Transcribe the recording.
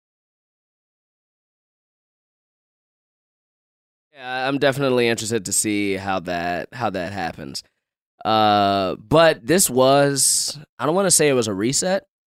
Well, no, it has to take place after the five years. I'm assuming, yeah. Yes. So yeah, I'm definitely interested to see how that how that happens. Uh, but this was I don't want to say it was a reset.